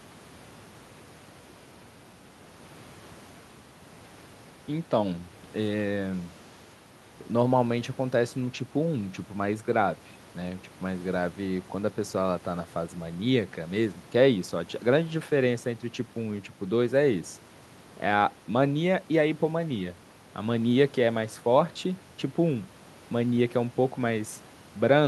Então, é, Normalmente acontece no tipo um, tipo mais grave, né? O tipo mais grave, quando a pessoa ela tá na fase maníaca mesmo, que é isso, ó. A grande diferença entre o tipo um e o tipo 2 é isso. É a mania e a hipomania. A mania que é mais forte, tipo um. Mania que é um pouco mais branda,